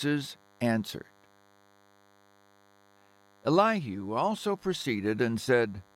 Answered. Elihu also proceeded and said,